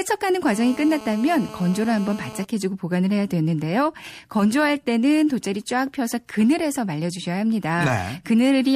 세척하는 과정이 끝났다면 건조를 한번 바짝 해주고 보관을 해야 되는데요. 건조할 때는 돗자리 쫙 펴서 그늘에서 말려주셔야 합니다. 네. 그늘이